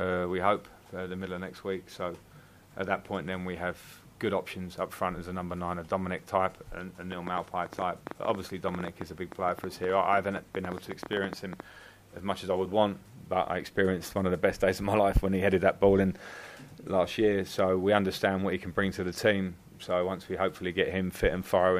Uh, we hope uh, the middle of next week. So at that point, then we have good options up front as a number nine, a Dominic type and a Neal Maupay type. But obviously, Dominic is a big player for us here. I haven't been able to experience him as much as I would want. But I experienced one of the best days of my life when he headed that ball in last year. So we understand what he can bring to the team. So once we hopefully get him fit and firing,